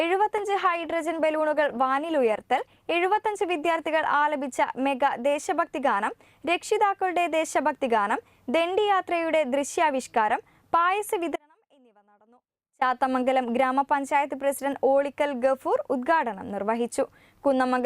എഴുപത്തഞ്ച് ഹൈഡ്രജൻ ബലൂണുകൾ വാനിൽ ഉയർത്തൽ എഴുപത്തഞ്ച് വിദ്യാർത്ഥികൾ ആലപിച്ച മെഗാ ദേശഭക്തി ഗാനം രക്ഷിതാക്കളുടെ ദേശഭക്തി ഗാനം ദണ്ഡിയാത്രയുടെ ദൃശ്യാവിഷ്കാരം പായസ വിതരണം ചാത്തമംഗലം ഗ്രാമപഞ്ചായത്ത് പ്രസിഡന്റ് ഓളിക്കൽ ഗഫൂർ ഉദ്ഘാടനം നിർവഹിച്ചു കുന്നമംഗലം